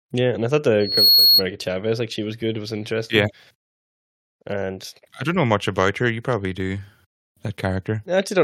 Yeah, and I thought the girl that plays America Chavez, like she was good, it was interesting. Yeah. And I don't know much about her. You probably do. That character. I actually don't